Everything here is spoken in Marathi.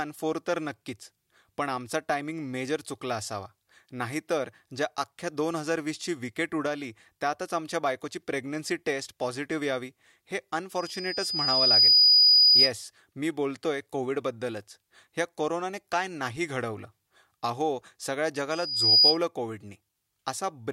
फोर तर नक्कीच पण आमचा टायमिंग मेजर चुकला असावा नाहीतर ज्या अख्ख्या दोन हजार वीसची विकेट उडाली त्यातच आमच्या बायकोची प्रेग्नन्सी टेस्ट पॉझिटिव्ह यावी हे अनफॉर्च्युनेटच म्हणावं लागेल येस मी बोलतोय कोविडबद्दलच ह्या कोरोनाने काय नाही घडवलं अहो सगळ्या जगाला झोपवलं कोविडने असा ब्रेक